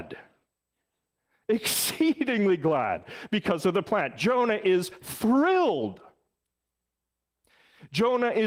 exceedingly glad because of the plant. Jonah is thrilled. Jonah is